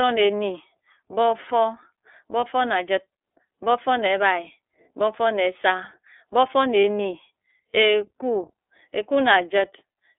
eron eni bofo bofona jət bofo na ebhae bofo na esa bofone enieku cku na jət